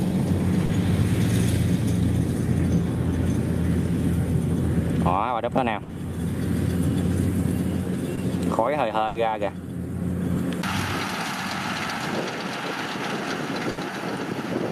đó và đúp nó nè khói hơi hơi ra kìa